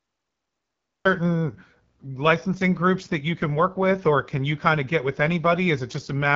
to certain licensing groups that you can work with or can you kind of get with anybody is it just a matter